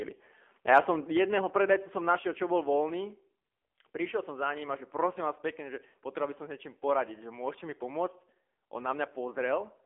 chvíli. A ja som jedného predajcu som našiel, čo bol voľný, prišiel som za ním a že prosím vás pekne, že potreboval by som s niečím poradiť, že môžete mi pomôcť. On na mňa pozrel,